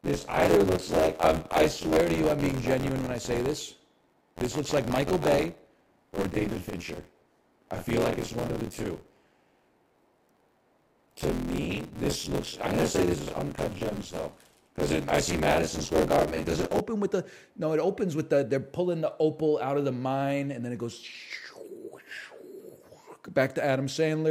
This either looks like, I'm, i swear to you, I'm being genuine when I say this. This looks like Michael Bay or David Fincher. I feel like it's one of the two. To me, this looks, I'm going to say this is Uncut Gems though. Because I see Madison Square Garden. does it open with the, no, it opens with the, they're pulling the opal out of the mine and then it goes, shh, back to Adam Sandler,